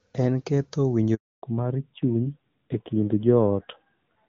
En ketho winjruok mar chuny e kind joot.